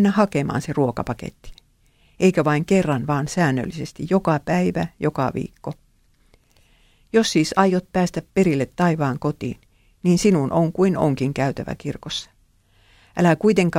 hakemaan se ruokapaketti. Eikä vain kerran, vaan säännöllisesti joka päivä, joka viikko. Jos siis aiot päästä perille taivaan kotiin, niin sinun on kuin onkin käytävä kirkossa. Älä kuitenkaan